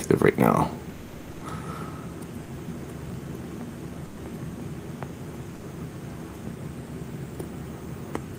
active right now.